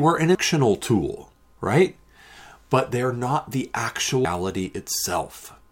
were an instructional tool, right? But they're not the actual reality itself.